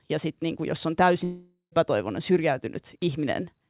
ja sitten niin jos on täysin epätoivoinen syrjäytynyt ihminen,